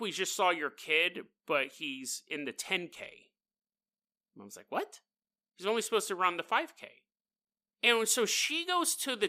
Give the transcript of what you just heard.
we just saw your kid, but he's in the 10K. Mom's like, what? He's only supposed to run the 5K. And so she goes to the